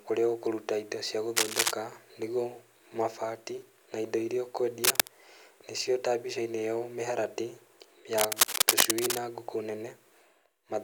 kũrĩa ũkũruta indo cia gũthondeka, nĩguo mabati na indo iria ũkũendia, nĩcio ta mbica-inĩ ĩyo, mĩharatĩ ya tũcui na ngũkũ nene,